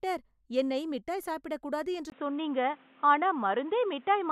என்னை மிட்டாய் சாப்பிடக் கூடாது என்று சொன்னீங்க ஆனா மருந்தே மிட்டாய்